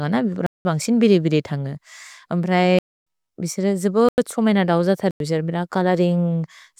न। बन्ग्सिन् बिरे बिरे थन्ग। अम्प्रै बेसेर जिब्ब त्सो मैन दौपर ज थर। भेसेर बिन चलरिन्ग्,